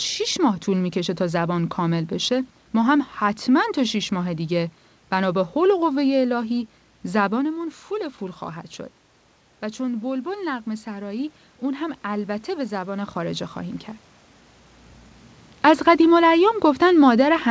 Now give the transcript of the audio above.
6 ماه طول میکشه تا زبان کامل بشه ما هم حتما تا 6 ماه دیگه بنا به حول و قوه الهی زبانمون فول فول خواهد شد و چون بلبل نقم سرایی اون هم البته به زبان خارجه خواهیم کرد از قدیم الایام گفتن مادر